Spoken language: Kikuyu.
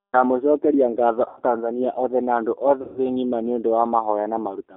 ndamũcokeria ngatho atanzania othe na andũ othe ng'ima niũndũ wa mahoya na maruta